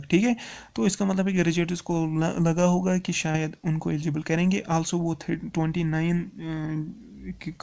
ठीक है तो इसका मतलब है कि को लगा होगा कि शायद उनको एलिजिबल करेंगे आल्सो वो ट्वेंटी नाइन